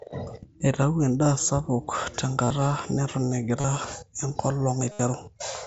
eitau endaa sapuk tenkata neton egira enkolong aiterru